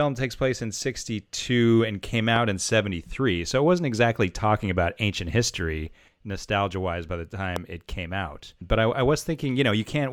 film takes place in 62 72 and came out in 73. So it wasn't exactly talking about ancient history nostalgia wise by the time it came out. But I, I, was thinking, you know, you can't